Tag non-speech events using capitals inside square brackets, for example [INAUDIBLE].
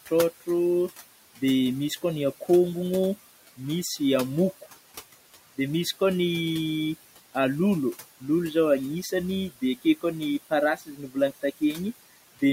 tsingatrôtro oh, dia misy koa ny akongono, misy amoko, dia misy koa ny [HESITATION] lolo, lolo zao anisany dia akeo koa ny parasy zay nivolagnako takeo igny ,dia